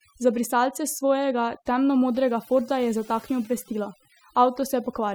Za brisalce svojega temno modrega forda je zataknil obvestilo: "Avto se je pokvaril.